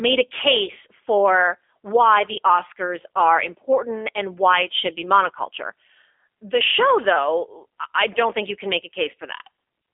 made a case for why the Oscars are important and why it should be monoculture. The show, though, I don't think you can make a case for that